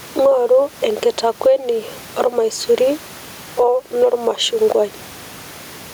ngoru enkitakweni ormaisuri oo ormachungwai